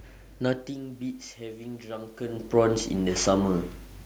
Nothing Beats having Drunken Prawns in The Summer